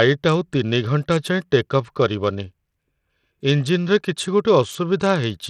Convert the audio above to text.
Flight ଆଉ ୩ ଘଣ୍ଟା ଯାଏଁ ଟେକ୍ ଅଫ୍ କରିବନି । ଇଞ୍ଜିନ୍‌ରେ କିଛି ଗୋଟେ ଅସୁବିଧା ହେଇଚି